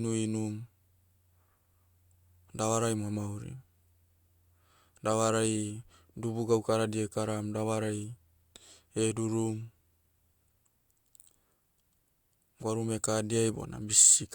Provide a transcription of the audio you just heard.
inuinum, davarai mo amaurim. Davarai, dubu gaukaradia ekaram, davarai, hedurum, gwarume kahadiai bona bisisi